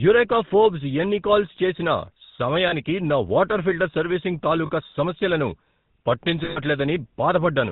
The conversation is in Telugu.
యురేకా ఫోర్బ్స్ ఎన్ని కాల్స్ చేసినా సమయానికి నా వాటర్ ఫిల్టర్ సర్వీసింగ్ తాలూకు సమస్యలను పట్టించుకోవట్లేదని బాధపడ్డాను.